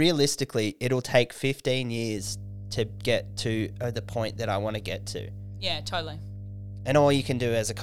realistically, it'll take 15 years to get to uh, the point that I want to get to. Yeah, totally. And all you can do as a